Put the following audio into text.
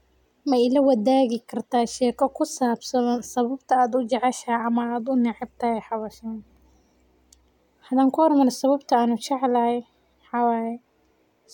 Hadan kuhormaro sawabta an kujeclahay waxa waye